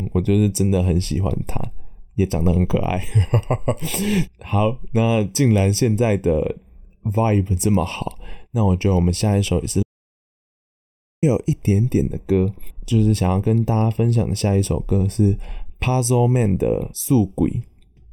我就是真的很喜欢他，也长得很可爱。好，那竟然现在的 vibe 这么好。那我觉得我们下一首也是chill 一点点的歌，就是想要跟大家分享的下一首歌是 Puzzle Man 的《宿鬼》。